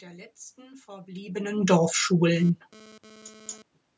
der letzten verbliebenen Dorfschulen.